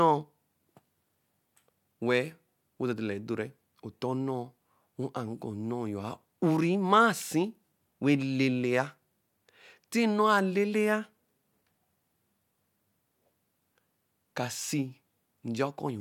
nnɔɔ wɛ, wɛ odudala edorɛ-ẹ, otɔn nnɔɔ wɛ o-aru kɔ nnɔɔ yo a-uri mmasi wɛ leleya. Ti nnɔɔ aleleya, eka si nja ɔkɔ yo